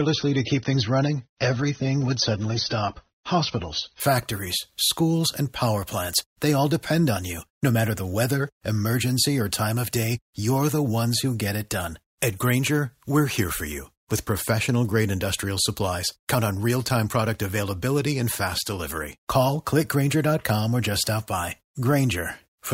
tirelessly to keep things running, everything would suddenly stop. Hospitals, factories, schools, and power plants, they all depend on you. No matter the weather, emergency, or time of day, you're the ones who get it done. At Granger, we're here for you With professional grade industrial supplies, count on real time product availability and fast delivery. Call clickgranger.com or just stop by. Granger for